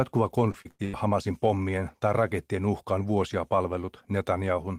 Jatkuva konflikti ja Hamasin pommien tai rakettien uhkaan vuosia palvellut Netanyahun